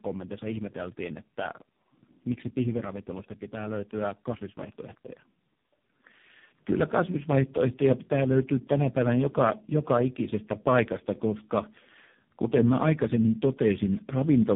verkkokommenteissa ihmeteltiin, että miksi pihviravintolasta pitää löytyä kasvisvaihtoehtoja. Kyllä kasvisvaihtoehtoja pitää löytyä tänä päivänä joka, joka ikisestä paikasta, koska Kuten mä aikaisemmin totesin, ravintolassa